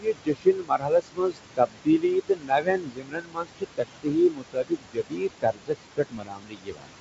یہِ جیٚشٕن مرحَلس منٛز تبدیٖلی تہٕ نَوین ضِمنن تہٕ تشریحن مُطٲبِق جٔدیٖد طرزس پٮ۪ٹھ مَناونہٕ یِوان۔